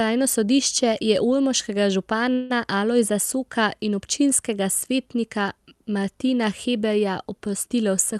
okrajno sodišče je ormoškega župana Alojza Soka in občinskega svetnika Martina Hebarja oprostilo vseh